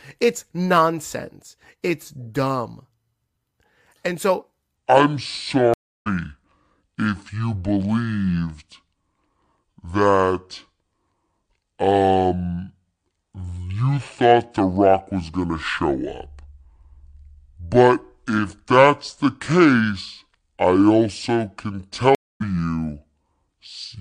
It's nonsense. It's dumb. And so I'm sorry if you believed that um, you thought The Rock was going to show up. But if that's the case, I also can tell you